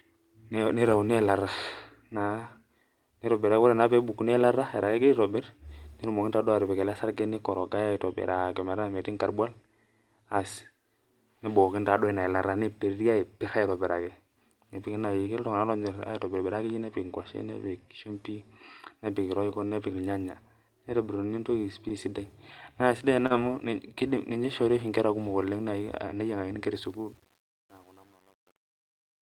,neitayuni eilata ,ore naa pee ebukuni eilata etaa kegirae aitobir nepikita ele sarge neikorogae metaa metii nkarbual nabukokini duo ina ilata neipiri aitobiraki ,ketii iltunganak onyor aitobira nepik nkwashen nepik shumbi, nepik royco nepik irnyanya neitobiruni pi entoki sidai. naa sidai ena amu ninye oshi eishiri nkera kumok ,teneyiangakini nkera esukul naa Kuna munono oshi eishori minosa.